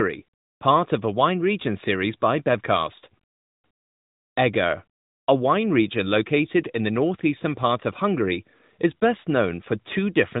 part of a wine region series by Bevcast. Eger, a wine region located in the northeastern part of Hungary, is best known for two different